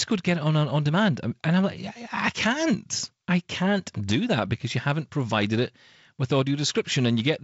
could get it on, on, on demand. Um, and I'm like, I can't. I can't do that because you haven't provided it with audio description and you get